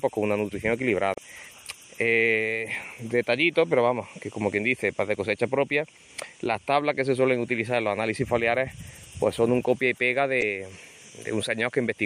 pues, con una nutrición equilibrada eh, detallitos, pero vamos, que como quien dice, para de cosecha propia. Las tablas que se suelen utilizar en los análisis foliares, pues son un copia y pega de, de un señor que investigó